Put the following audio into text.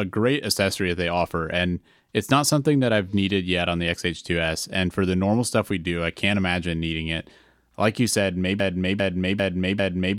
great accessory that they offer, and it's not something that I've needed yet on the XH2S. And for the normal stuff we do, I can't imagine needing it. Like you said, maybe